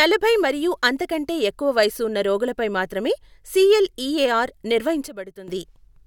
నలభై మరియు అంతకంటే ఎక్కువ వయస్సు ఉన్న రోగులపై మాత్రమే సిఎల్ఈఏఆర్ నిర్వహించబడుతుంది.